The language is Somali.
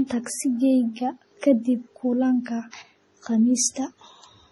tagsigeyga kadib kulanka Khamiista